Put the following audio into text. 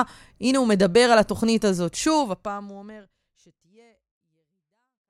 הנה הוא מדבר על התוכנית הזאת שוב, הפעם הוא אומר שתהיה ירידה,